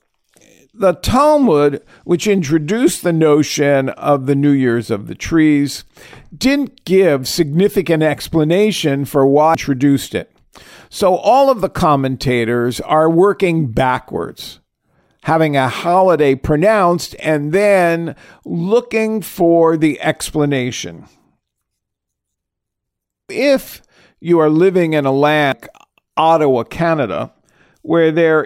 the Talmud, which introduced the notion of the New Year's of the trees, didn't give significant explanation for why introduced it. So all of the commentators are working backwards, having a holiday pronounced and then looking for the explanation. if you are living in a land like Ottawa, Canada, where there